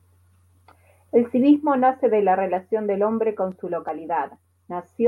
El civismo nace de la relación del hombre con su localidad, nación